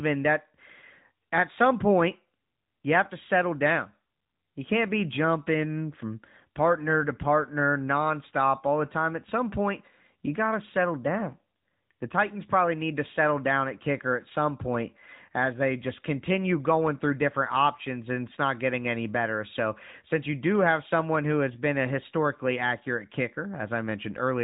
That at some point, you have to settle down. You can't be jumping from partner to partner nonstop all the time. At some point, you got to settle down. The Titans probably need to settle down at kicker at some point as they just continue going through different options and it's not getting any better. So, since you do have someone who has been a historically accurate kicker, as I mentioned earlier,